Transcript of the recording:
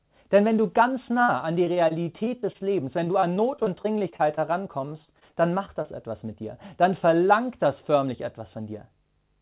Denn wenn du ganz nah an die Realität des Lebens, wenn du an Not und Dringlichkeit herankommst, dann macht das etwas mit dir. Dann verlangt das förmlich etwas von dir.